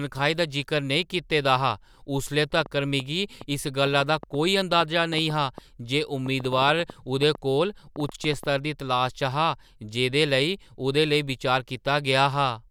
तनखाही दा जिकर नेईं कीते दा हा, उसले तक्कर मिगी इस गल्ला दा कोई अंदाजा नेईं हा जे उम्मीदवार उʼदे कोला उच्चे स्तर दी तलाश च हा जेह्दे लेई उʼदे लेई बिचार कीता गेआ हा।